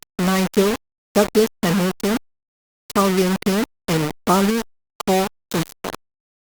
Nigel Douglas Hamilton Chow Yian Ping and Balli Kaur Jaswal